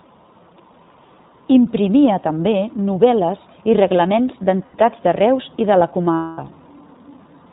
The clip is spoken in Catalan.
Imprimia també novel·les i reglaments d'entitats de Reus i de la comarca.